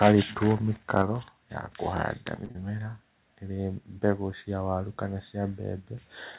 mĩkaro ya kũhanda mĩmera ĩrĩa mbegũ cia waru kana cia mbembe,